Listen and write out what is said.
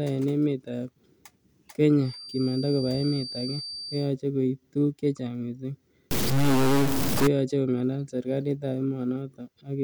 en emetab Kenya kimanda koba emet age koyoche koip tuguk che chang mising. Agenge koyoche kongalal serkalitab emonito ak